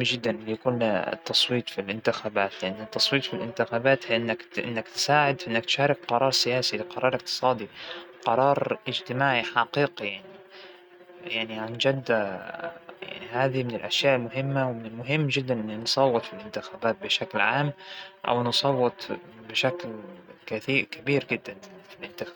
لحظات حياتنا قائمة على